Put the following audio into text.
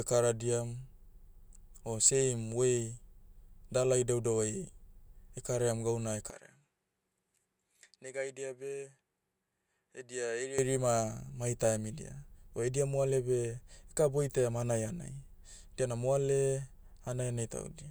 ekaradiam, o same way, dala idaudau ai, ekaraiam gauna ekara. Nega haidia beh, edia eirieiri ma, mai taimidia. O edia moale beh, eka boitaiam hanai hanai. Diana moale, hanai hanai taudia.